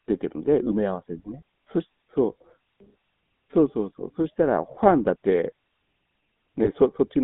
出てるんで、埋め合わせでね。そし、そう、そうそうそう。そしたらファンだって、ね、そ、そっちの